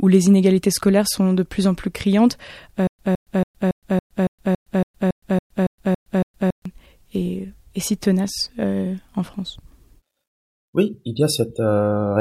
les inégalités scolaires sont de plus en plus criantes. et, si tenace euh, en France Oui, il y a cette euh,